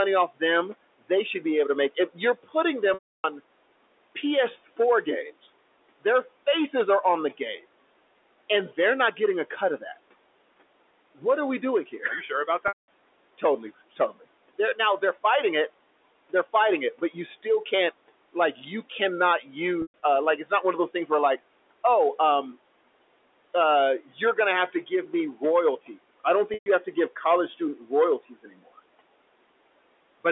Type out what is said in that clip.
money off them, they should be able to make. If you're putting them on PS4 games, their faces are on the games, and they're not getting a cut of that. What are we doing here? Are you sure about totally, totally. They're now they're fighting it. They're fighting it, but you still can't like you cannot use uh like it's not one of those things where like oh, um, uh, you're going to have to give me royalties. I don't think you have to give college student royalties anymore. But